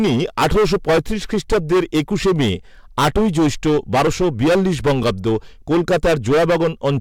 তিনি আঠারোশো পঁয়তিরিশ খ্রিষ্টাব্দের একুশে মে, আটই জ্যৈষ্ঠ, বারোশো বিয়াল্লিশ বঙ্গাব্দ, কলকাতার জোড়বাগান